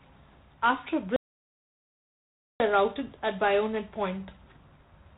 After a brisk were routed at bayonet point.